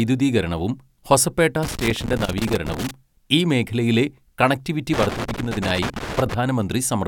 വൈദ്യുതീകരണവും ഹൊസപേട്ട സ്റ്റേഷന്റെ നവീകരണവും ഈ മേഖലയിലെ കണക്റ്റിവിറ്റി വർധിപ്പിക്കുന്നതിനായി പ്രധാനമന്ത്രി